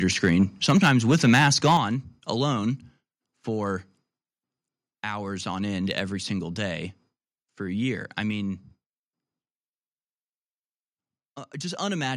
screen, sometimes with a mask on, alone for hours on end every single day for a year. I mean, uh, just unimaginable